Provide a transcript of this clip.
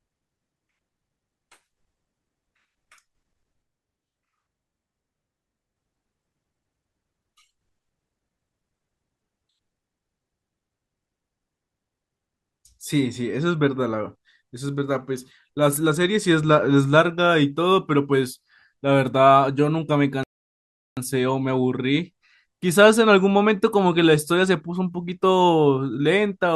Sí, sí, eso es verdad, la, eso es verdad, pues las- la, serie sí es, la, es larga y todo, pero pues la verdad yo nunca me cansé o me aburrí. Quizás en algún momento como que la historia se puso un poquito lenta